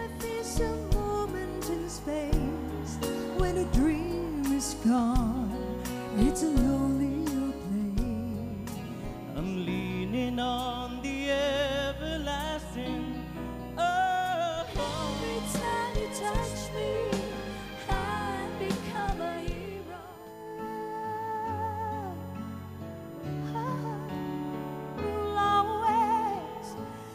gone. It's a